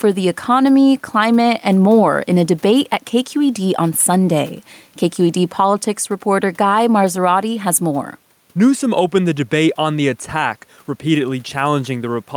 the economy, climate, and more in a debate at KQED on Sunday. KQED politics reporter Guy Marzorati has more. Newsom opened the debate on the attack, repeatedly challenging the